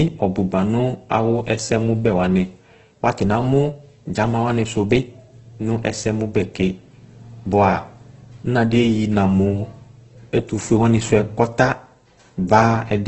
ɔbʋ ba nʋ awʋ ɛsɛmʋbɛ wani watsi namʋ dzama wani sʋbi nʋ ɛsɛmʋbɛ ke bʋa nadeye namʋ ɛtʋfue wani sʋɛ kɔta ba ɛdiɛ